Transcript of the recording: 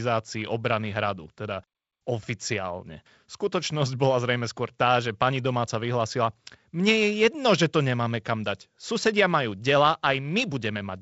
obrany hradu, teda oficiálne. Skutočnosť bola zrejme skôr tá, že pani domáca vyhlasila Mne je jedno, že to nemáme kam dať. Susedia majú dela, aj my budeme mať